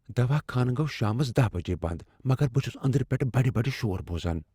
دواہ خانہٕ گو٘و شامس دہَ بجے بند، مگر بہٕ چُھس اندرٕ پیٹھہٕ بڈِ بڈِ شور بوزان۔